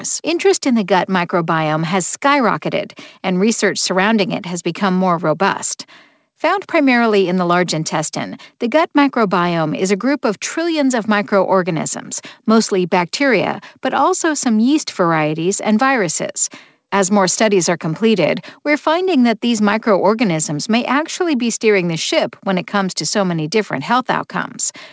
interest in the gut microbiome has skyrocketed, and research surrounding it has become more robust. Found primarily in the large intestine, the gut microbiome is a group of trillions of microorganisms, mostly bacteria, but also some yeast varieties and viruses. As more studies are completed, we're finding that these microorganisms may actually be steering the ship when it comes to so many different health outcomes.